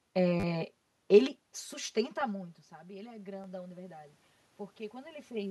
é, ele sustenta muito, sabe? Ele é grandão de verdade. Porque quando ele fez,